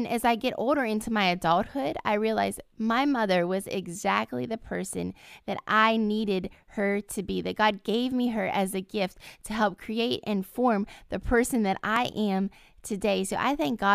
as I get older into my adulthood, I realize my mother was exactly the person that I needed her to be, that God gave me her as a gift to help create and form the person that I am today. So I thank God